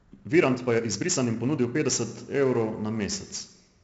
Virant pa je izbrisanim ponudil petdeset evrov na mesec.